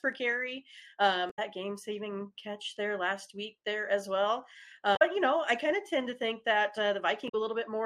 per carry. Um, that game saving catch there last week there as well. Uh, but, you know, I kind of tend to think that uh, the Vikings a little bit more